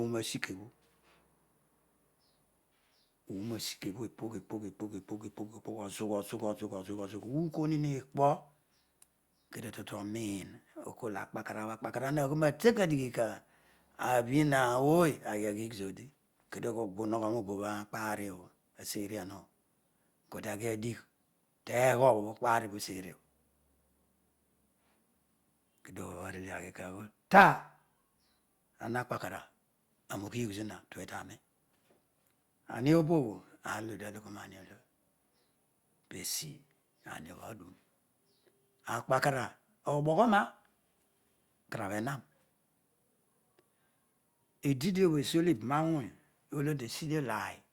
rooma sikebtro ooro asike btw ipogh ipoy ozugh ukooninm ikpo, kedio totuoroin, akool akpakarabh akpakarabh akool itakodighi ka btun ooy aghi ahjigh zosi kughi ugboi uhogho robobtio akpari obho kedio aghi tah ana kpakara aaro: ukigh zina tuetarol adiopobin aar olo odi aloghoroani oolo pesi ahiobho aduro. akparkara obo̱gho̱roa okarabheharn ididiobho wsiolo ibama wong olo desidio larary